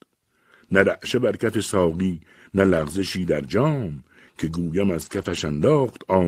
نه رعشه بر کف ساقی نه لغزشی در جام که گویم از کفش انداخت آنو